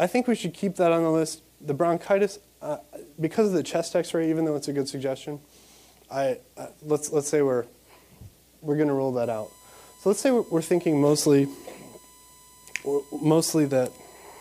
I think we should keep that on the list. The bronchitis, uh, because of the chest X-ray, even though it's a good suggestion, I uh, let's let's say we're we're going to rule that out. So let's say we're thinking mostly mostly that